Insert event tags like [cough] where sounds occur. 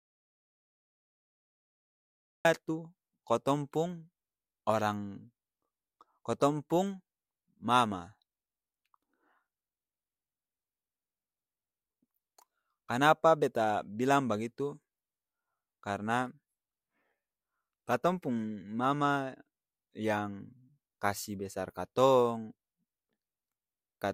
tu kotong pung orang kotong pung mama! [noise] kanapa beta bilang bagitu? Karna katong pung mama yang kasi besar katong,